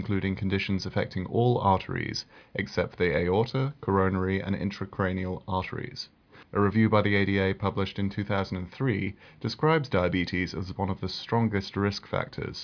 including conditions affecting all arteries except the aorta, coronary, and intracranial arteries. A review by the ADA published in 2003 describes diabetes as one of the strongest risk factors,